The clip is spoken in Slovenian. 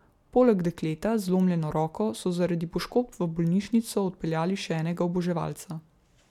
Poleg dekleta z zlomljeno roko so zaradi poškodb v bolnišnico odpeljali še enega oboževalca.